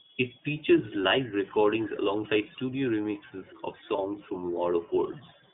It features live recordings alongside studio remixes of songs from "War of Words".